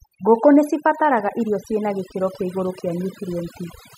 Ngũkũ nĩcibataraga irio cĩina gĩkĩro kĩa igũrũ kia nutrienti.